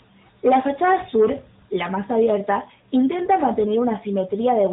La fachada sur, la más abierta, intenta mantener una simetría de